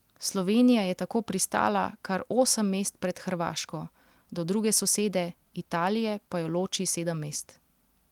Slovenija je tako pristala kar osem mest pred Hrvaško, do druge sosede, Italije, pa jo loči sedem mest.